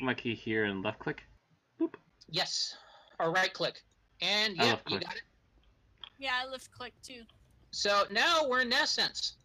my key here and left click. Boop. Yes. Or right click. And yeah, you got it. Yeah, I left click too. So now we're in Nascence.